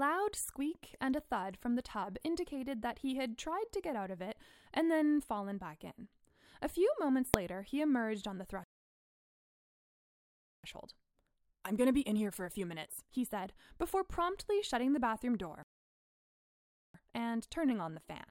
loud squeak and a thud from the tub indicated that he had tried to get out of it and then fallen back in. A few moments later, he emerged on the threshold. I'm going to be in here for a few minutes, he said, before promptly shutting the bathroom door and turning on the fan.